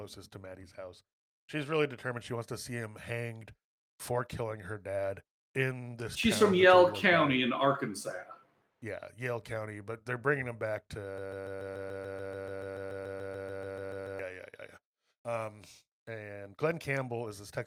closest to Maddie's house. She's really determined. She wants to see him hanged for killing her dad in this. She's from Yell County in Arkansas. Yeah, Yell County, but they're bringing him back to Yeah, yeah, yeah, yeah. Um, and Glen Campbell is this Texas